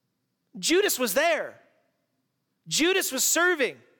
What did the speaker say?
Judas was there, Judas was serving,